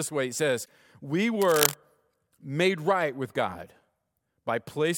this way it says, We were made right with God by